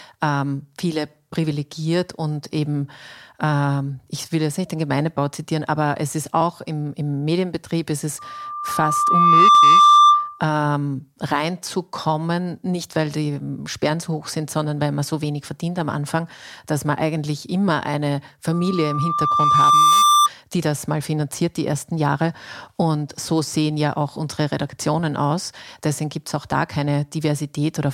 ähm, viele privilegiert und eben, ähm, ich will jetzt nicht den Gemeindebau zitieren, aber es ist auch im, im Medienbetrieb, es ist fast unmöglich, ähm, reinzukommen, nicht weil die Sperren zu hoch sind, sondern weil man so wenig verdient am Anfang, dass man eigentlich immer eine Familie im Hintergrund haben muss, die das mal finanziert die ersten Jahre. Und so sehen ja auch unsere Redaktionen aus. Deswegen gibt es auch da keine Diversität oder